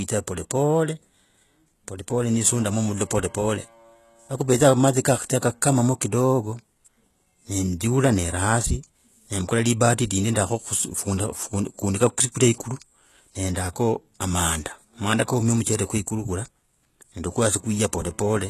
kuyidzaa polepole. Polepole nesundama mulaa polepole, nikuvedzaa madzi kakachaga kukamamo kidogo nenjiula neraa hasi, nembukula libati lindi, ndaho fundika kusifuria ikulu nendako a manda- manda koomye muchele kwa kuhigulu kulya, nende kwa hasi kuye polepole,